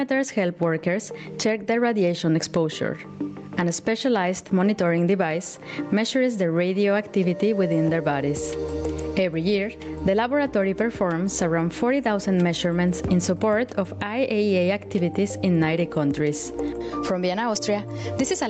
help workers check their radiation exposure, and a specialized monitoring device measures the radioactivity within their bodies. Every year, the laboratory performs around 40,000 measurements in support of IAEA activities in 90 countries. From Vienna, Austria, this is